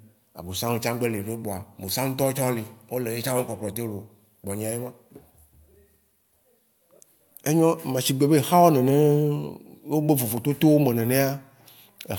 abosãŋ tsã gbe li ɖo kpoa, bosãŋtɔwo tsà li. wo le etsã be kpɔkplɔ te lo. Gbɔnyĩa eme. Enyɔ shigbe be exawo nene, o do vovototo wóme nènèa,